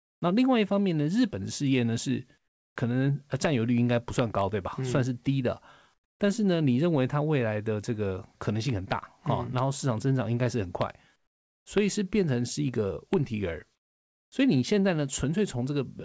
那另外一方面呢，日本的事业呢是可能占有率应该不算高，对吧？算是低的。但是呢，你认为它未来的这个可能性很大啊，然后市场增长应该是很快，所以是变成是一个问题儿。所以你现在呢，纯粹从这个